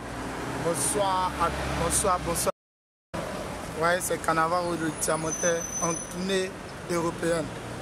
Bonsoir, bonsoir, bonsoir Ouais, c'est carnaval de Diamanté en tournée européenne.